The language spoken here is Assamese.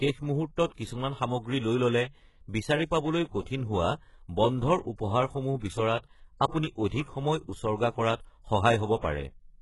শেষ মুহূৰ্তত কিছুমান সামগ্ৰী লৈ ল’লে বিচাৰি পাবলৈ কঠিন হোৱা বন্ধৰ উপহাৰসমূহ বিচৰাত আপুনি অধিক সময় উচৰ্গা কৰাত সহায় হব পাৰে।